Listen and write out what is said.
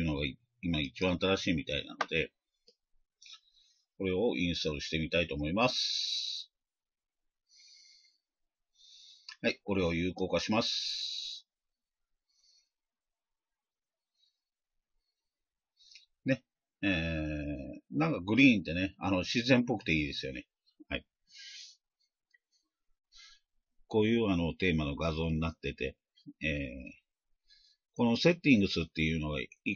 うのが今一番正しいみたいなので、これをインストールしてみたいと思います。はい、これを有効化します。えー、なんかグリーンってね、あの、自然っぽくていいですよね。はい。こういうあの、テーマの画像になってて、えー、このセッティングスっていうのが一